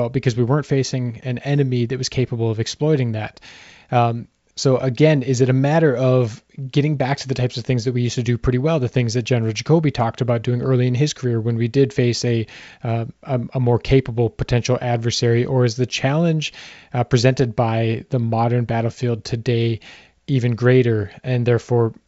because we weren't facing an enemy that was capable of exploiting that. Um, so again, is it a matter of getting back to the types of things that we used to do pretty well, the things that General Jacoby talked about doing early in his career when we did face a uh, a, more capable potential adversary, or is the challenge uh, presented by the modern battlefield today even greater, and therefore,